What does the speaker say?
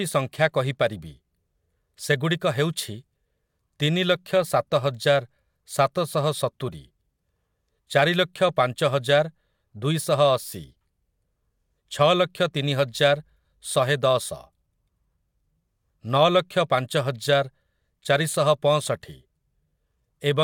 ସଂଖ୍ୟା କହିପାରିବି, ସେଗୁଡ଼ିକ ହେଉଛି ତିନିଲକ୍ଷ ସାତହଜାର ସାତଶହ ସତୁରି, ଚାରିଲକ୍ଷ ପାଞ୍ଚହଜାର ଦୁଇଶହ ଅଶି, ଛଅଲକ୍ଷ ତିନିହଜାର ଶହେ ଦଶ, ନଅଲକ୍ଷ ପାଞ୍ଚହଜାର ଚାରିଶହ ପଅଁଷଠି, ଏବଂ